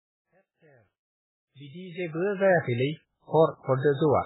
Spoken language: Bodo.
हेत थेर बिदि जेबो जायाखैलै हर हरदो जौवा